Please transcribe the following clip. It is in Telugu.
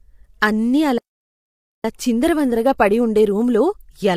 అన్నీ అలా చిందరవందరగా పడి ఉండే రూములో